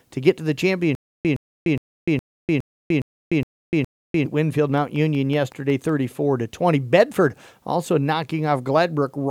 to get to the championship Winfield Mount Union yesterday 34 to 20. Bedford also knocking off Gladbrook